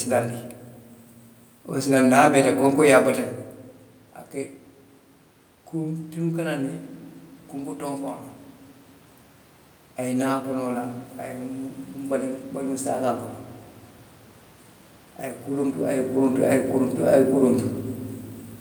silanndi bituŋ niŋ a meeta konkoo ye a bataandi a ka kuruntu naŋ kunku tonkoŋo la, a ye naa a konoo la, a ye ŋunuma baliŋ saakaa kono, a ye kuruntu, a ye kuruntu, a ye kuruntu, a ye kuruntu